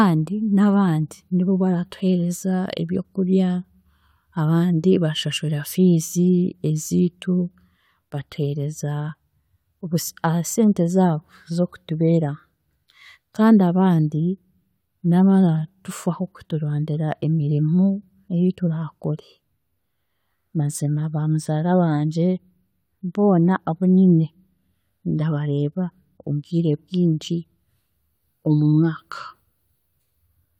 kandi n'abandi nibo baratuheereza ebyokurya, abandi bashashura fees eziitu, batuheereza obuse aha sente zaabo z'okutubeeraho kandi abandi n'abaratufaho kuturondera emirimo ei turaakore mazima ba muzaara bangye boona abunyine ndabareeba obwire bwingi omu mwaka.